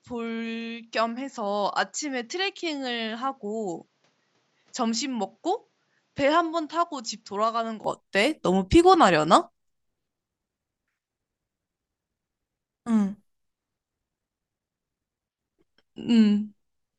볼 겸 해서 아침에 트레킹을 하고 점심 먹고 배 한 번 타고 집 돌아가는 거 어때? 너무 피곤하려나? 응. 응,